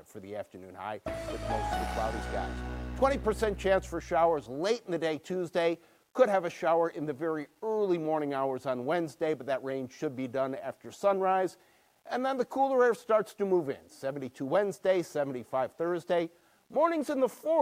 for the afternoon high with mostly cloudy skies. 20% chance for showers late in the day Tuesday. Could have a shower in the very early morning hours on Wednesday, but that rain should be done after sunrise and then the cooler air starts to move in. 72 Wednesday, 75 Thursday. Mornings in the 40s